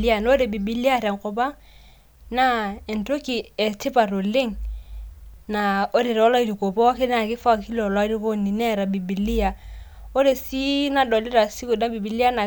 ore bibilia te nkop ang naa entoki e tipat oleng, naa ore too lairukok pooki naa kifaa olairukoni Neeta bibilia, ore sii nadolita sii ena bibilia naa